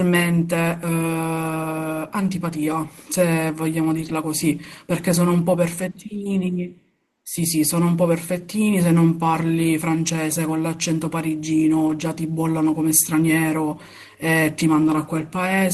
leggermente eh, antipatia, se vogliamo dirla così, perché sono un po' perfettini. Sì, sì, sono un po' perfettini, se non parli francese con l'accento parigino già ti bollano come straniero, e ti mandano a quel paese.